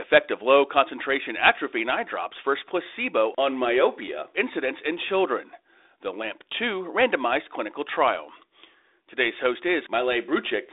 effective low concentration atropine eye drops versus placebo on myopia incidence in children, the LAMP 2 randomized clinical trial. Today's host is Mile Brujic,